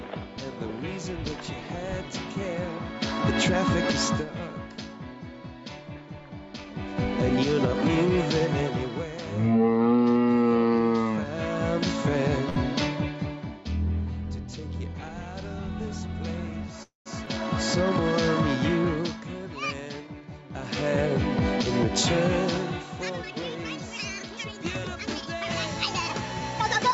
the reason that you had to care, the traffic is stuck. And you're not moving this place. Someone you could lend a hand in return.